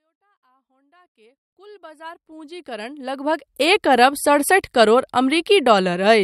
Toyota आ Honda के कुल बजार पूँजीकरण लगभग एक अरब सड़सठि करोड़ अमरीकी डॉलर